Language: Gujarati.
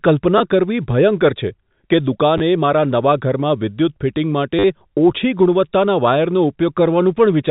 કલ્પના કરવી ભયંકર છે કે દુકાને મારા નવા ઘરમાં વિદ્યુત ફિટિંગ માટે ઓછી ગુણવત્તાના વાયરનો ઉપયોગ કરવાનું પણ